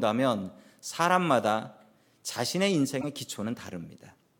본다면 사람마다 자신의 인생의 기초는 다릅니다.